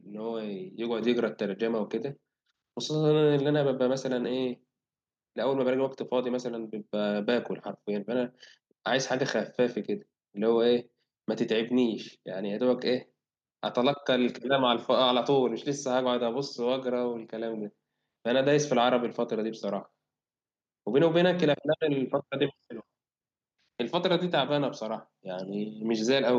ان هو يقعد يقرا الترجمه وكده خصوصا ان انا ببقى مثلا ايه لاول ما بلاقي وقت فاضي مثلا ببقى باكل حرفيا فانا عايز حاجة خفافة كده اللي هو إيه ما تتعبنيش يعني يا دوبك إيه أتلقى الكلام على الف... على طول مش لسه هقعد أبص وأقرأ والكلام ده فأنا دايس في العربي الفترة دي بصراحة وبيني وبينك الأفلام الفترة دي مش حلوة الفترة دي تعبانة بصراحة يعني مش زي